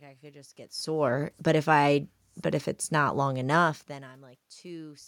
I could just get sore. But if I but if it's not long enough, then I'm like too